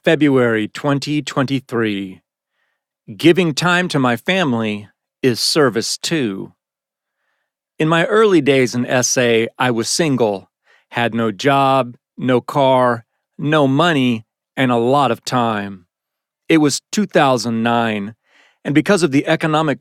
February 2023. Giving time to my family is service too. In my early days in SA, I was single, had no job, no car, no money, and a lot of time. It was 2009, and because of the economic